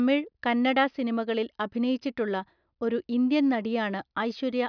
തമിഴ്, കന്നഡ സിനിമകളിൽ അഭിനയിച്ചിട്ടുള്ള ഒരു ഇന്ത്യൻ നടിയാണ് ഐശ്വര്യ